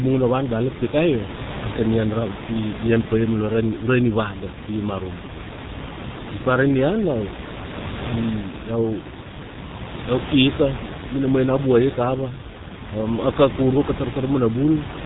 vanavana bea alaptikai, io aika nian pidi ian paia mulai ure ranivaga pimarum. Ipar ranian iau kika, minamai na buaika ava, akakuruka tar tara manabul,